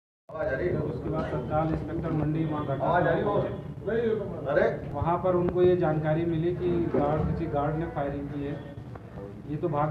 उसके बाद तत्काल इंस्पेक्टर मंडी वहाँ अरे वहाँ पर उनको ये जानकारी मिली कि गार्ड किसी गार्ड ने फायरिंग की है ये तो भाग